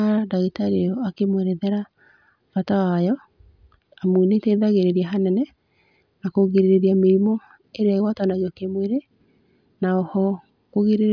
ndagĩtarĩ ũyũ akĩmwerethera, bata wayo amu nĩ ĩteithagĩrĩria hanene nakũgirĩria mĩrimũ ĩrĩa ĩgwatagio kĩmwĩrĩ, na oho kũgirĩrĩria